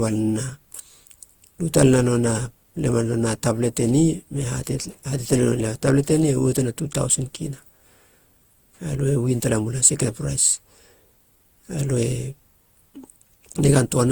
ba nonei na lu talena nonei a tablet eni be hate tale noulia, tablet eni uotena two thousand kina, alöe uin ta tala mula seken prais alöe nigan töana,